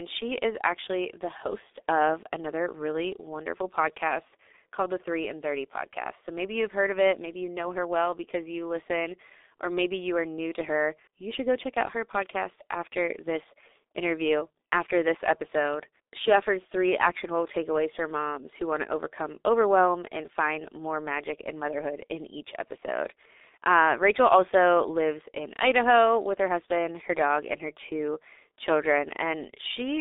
and she is actually the host of another really wonderful podcast called the 3 and 30 podcast. So maybe you've heard of it, maybe you know her well because you listen, or maybe you are new to her. You should go check out her podcast after this interview after this episode. She offers three actionable takeaways for moms who want to overcome overwhelm and find more magic in motherhood in each episode. Uh, Rachel also lives in Idaho with her husband, her dog, and her two children. And she